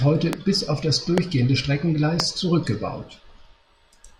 heute bis auf das durchgehende Streckengleis zurückgebaut.